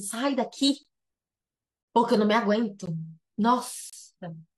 sai daqui, porque eu não me aguento. Nossa,